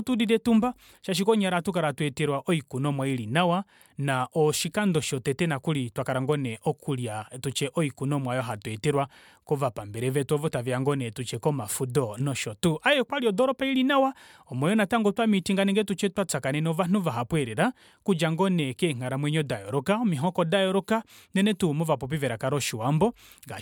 notuudite etumba shaashi konyala ohatu etelwa oikunomwa ili nawa naa oshikando shotete nokuli twakala okulya tutye oikunomwa aayo hatweetelwa kovapambele vetu ovo taveya ngoo nee komafudo nosho tuu aaye okwali odoropa ili nawa omo yoo natango twashakeneka ovanhu vahapu eelela okudja ngoo nee kenghalamwenyo dayooloka omihoko dayooloka unene tuu movapopi velaka loshiwambo ngaaashi